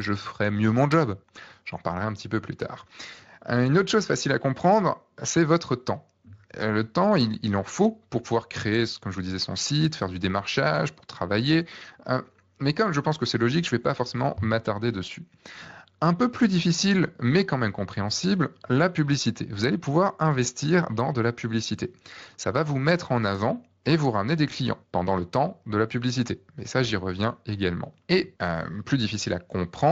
je ferais mieux mon job. J'en parlerai un petit peu plus tard. Euh, une autre chose facile à comprendre, c'est votre temps. Euh, le temps, il, en faut pour pouvoir créer, comme je vous disais, son site, faire du démarchage, pour travailler. Euh, mais comme je pense que c'est logique, je ne vais pas forcément m'attarder dessus. Un peu plus difficile, mais quand même compréhensible, la publicité. Vous allez pouvoir investir dans de la publicité. Ça va vous mettre en avant et vous ramenez des clients pendant le temps de la publicité. Mais ça, j'y reviens également. Et euh, plus difficile à comprendre,